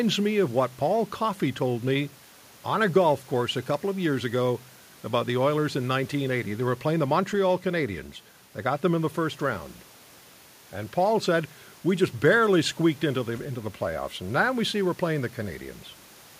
me of what Paul Coffey told me on a golf course a couple of years ago about the Oilers in 1980. They were playing the Montreal Canadiens. They got them in the first round. And Paul said, we just barely squeaked into the, into the playoffs. And now we see we're playing the Canadians.